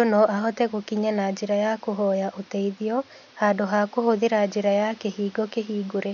no ahote gũkinya na njĩra ya kũhoya ũteithio handũ ha kũhũthĩra njĩra ya kĩhingo kĩhingũre